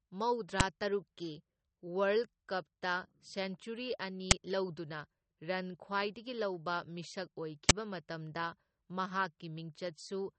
ꯃꯧꯗ꯭ꯔꯥꯇꯔꯨꯛꯀꯤ world ꯀꯞꯇ century ꯑꯅꯤ ꯂꯧꯗꯨꯅ ꯔꯟ ꯈ꯭ꯋꯥꯏꯗꯒꯤ ꯂꯧꯕ ꯃꯤꯁꯛ ꯑꯣꯏꯈꯤꯕ ꯃꯇꯝꯗ ꯃꯍꯥꯛꯀꯤ ꯃꯤꯡꯆꯠꯁꯨꯨ